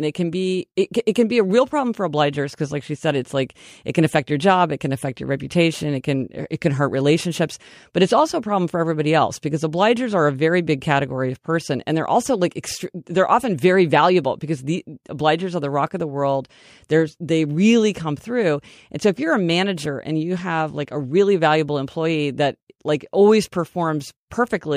it can be it, it can be a real problem for obligers because like she said it's like it can affect your job, it can affect your reputation, it can it can hurt relationships, but it's also a problem for everybody else because obligers are a very big category of person and they're also like extre- they're often very valuable because the obligers are the rock of the world. There's they really come through. And so if you're a manager and you have like a really valuable employee that like always performs perfectly,